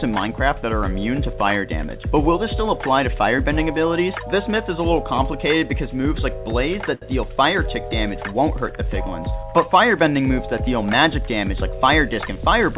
in Minecraft that are immune to fire damage. But will this still apply to firebending abilities? This myth is a little complicated because moves like Blaze that deal fire tick damage won't hurt the piglins. But firebending moves that deal magic damage like Fire Disc and Fire